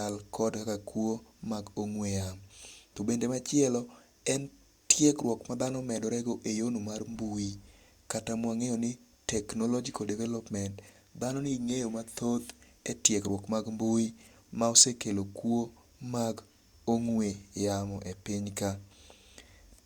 kod kaka kuo mag ong'we yamo. To bende machielo en tiegruok ma dhano medore go eyor no mar mbui kata mwang'eyo ni technological development. Dhano nigi ng'eyo mathoth etiegruok mag mbui ma osekelo kuo mag ong'we yamo e piny ka.